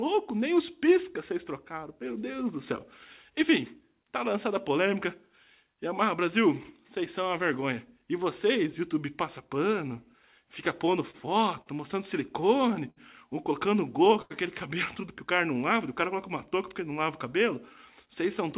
louco? Nem os pisca vocês trocaram, meu Deus do céu. Enfim, tá lançada a polêmica. Yamaha Brasil, vocês são uma vergonha. E vocês, YouTube passa pano, fica pondo foto, mostrando silicone, ou colocando gol aquele cabelo tudo que o cara não lava, o cara coloca uma touca porque não lava o cabelo. Vocês são